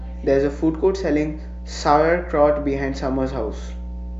There IS A Food Court Selling Sauerkraut behind Summer's House